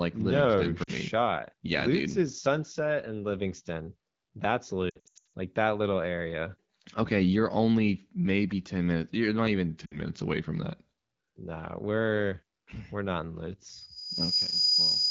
like Livingston no for me. Shot. Yeah, Lutz dude. is Sunset and Livingston. That's Lutz, like that little area. Okay, you're only maybe 10 minutes. You're not even 10 minutes away from that. Nah, we're we're not in Lutz. okay. Well,